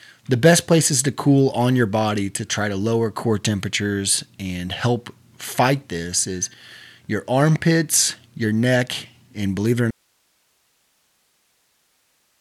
the best places to cool on your body to try to lower core temperatures and help fight this is your armpits, your neck, and believe it or areas